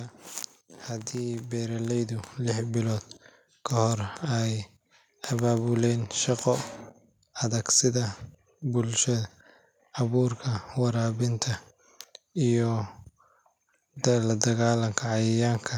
Haddii beeraleyda lix bilood ka hor ay abaabuleen shaqo adag sida abuurka, waraabinta, iyo la dagaallanka cayayaanka,